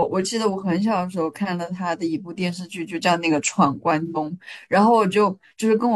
我记得我很小的时候看了他的一部电视剧，就叫那个《闯关东》，然后我就就是跟我